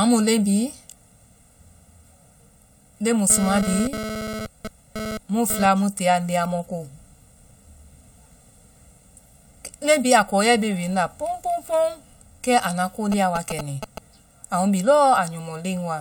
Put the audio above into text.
Amu leŋ bhii, leŋ musuma bhii, mufɛlaa mu tia ndiamɔɔ ko. Leŋ bhii a kɔɔyae bee ya wi ŋnda po; poŋ poŋ, kɛ ana ko liya wakɛ ni. Aa ŋ bi lɔɔ a nyɔmɔ leŋ wa.